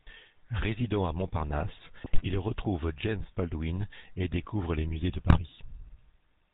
Résidant à Montparnasse, il retrouve James Baldwin et découvre les musées de Paris.